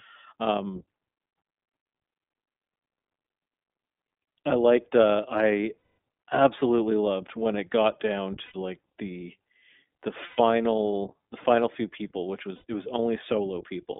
Um, I liked uh, I absolutely loved when it got down to like the the final the final few people, which was it was only solo people.